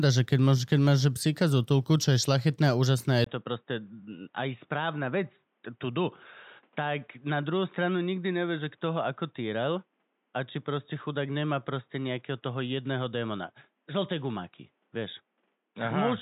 že keď, môže, keď máš psíka z útulku, čo je šlachetné a úžasné, je to proste aj správna vec, to do, tak na druhú stranu nikdy nevie, že kto ho ako týral a či proste chudák nemá proste nejakého toho jedného démona. Žlté gumáky, vieš. Aha. Muž,